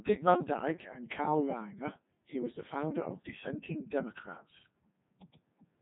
Dick Van Dyke and Carl Reiner, he was a founder of Dissenting Democrats.